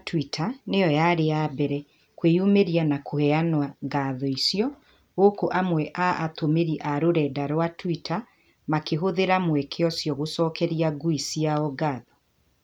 Twita nĩyo yarĩ ya mbere kwĩyumĩria na kũheana ngatho icio, gukũ amwe a atumĩrĩ a rũrenda rwa Twitter makĩhũthĩra mweke ũcio gũcokeria ngui ciao ngatho